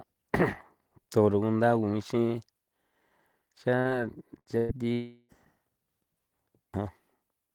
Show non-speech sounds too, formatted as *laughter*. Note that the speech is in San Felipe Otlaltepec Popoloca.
*noise* torugunda gunixi cha chathi